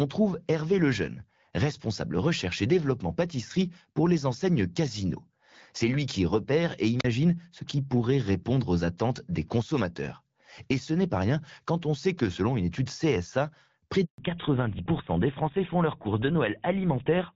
on trouve Hervé Lejeune, responsable recherche et développement pâtisserie pour les enseignes Casino. C'est lui qui repère et imagine ce qui pourrait répondre aux attentes des consommateurs. Et ce n'est pas rien quand on sait que selon une étude CSA, près 90% des Français font leurs courses de Noël alimentaires